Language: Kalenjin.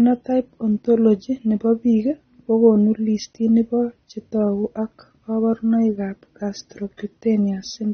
Phenotype ontology nebo biik kokonu listini bo chetogu ak kaborunoik ab Gastrocutaneos